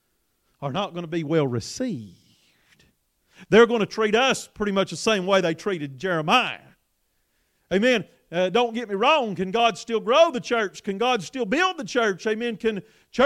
are not going to be well received. They're going to treat us pretty much the same way they treated Jeremiah. Amen. Uh, don't get me wrong. Can God still grow the church? Can God still build the church? Amen. Can